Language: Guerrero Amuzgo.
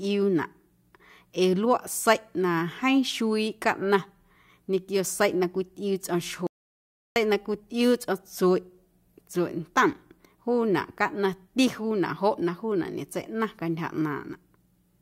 nntꞌiuunaꞌ ee luaꞌ seiꞌ na jeeⁿ xuiiꞌ caꞌnaⁿ ñequio seiꞌ na cwitꞌiuu tsꞌom xjo, seiꞌ na cwitꞌiuu tsꞌom tsueꞌ, tsueꞌntomꞌ juunaꞌ caꞌnaⁿti juunaꞌ joꞌ na juunaꞌ ñetseiꞌnaⁿ cantyja ꞌnaaⁿꞌnaꞌ.